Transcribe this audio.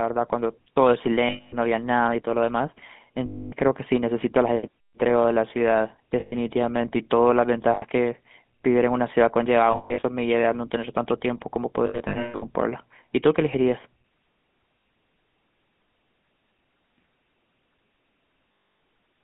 verdad, cuando todo es silencio, no había nada y todo lo demás. Entonces creo que sí, necesito el ajetreo de la ciudad, definitivamente, y todas las ventajas que vivir en una ciudad conlleva, aunque eso me lleve a no tener tanto tiempo como podría tenerlo en un pueblo. ¿Y tú qué elegirías?